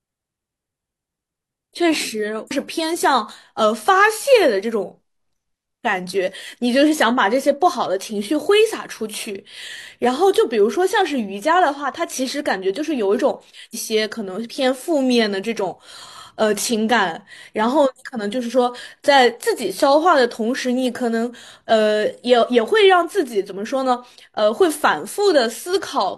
确实，是偏向呃发泄的这种感觉，你就是想把这些不好的情绪挥洒出去。然后就比如说像是瑜伽的话，它其实感觉就是有一种些可能偏负面的这种呃情感，然后你可能就是说，在自己消化的同时，你可能呃也也会让自己怎么说呢？呃，会反复的思考，